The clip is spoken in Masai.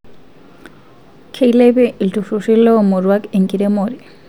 Keilepie ilntururi lo muruak enkiremore